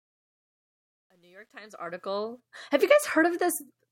um, a New York Times article. Have you guys heard of this